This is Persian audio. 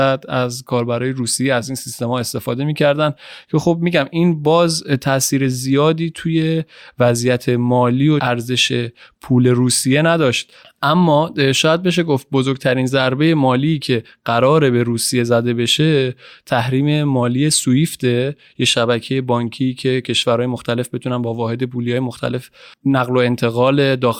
از کاربرای روسی از این سیستم ها استفاده میکردن که خب میگم این باز تاثیر زیادی توی وضعیت مالی و ارزش پول روسیه نداشت اما شاید بشه گفت بزرگترین ضربه مالی که قراره به روسیه زده بشه تحریم مالی سویفت یه شبکه بانکی که کشورهای مختلف بتونن با واحد پولی های مختلف نقل و انتقال